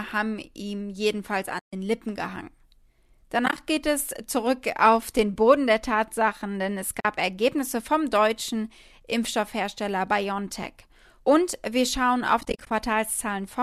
haben ihm jedenfalls an den Lippen gehangen. Danach geht es zurück auf den Boden der Tatsachen, denn es gab Ergebnisse vom deutschen Impfstoffhersteller BioNTech. Und wir schauen auf die Quartalszahlen vom